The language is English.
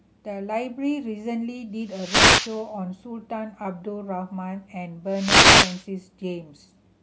the library recently did a roadshow on Sultan Abdul Rahman and Bernard Francis James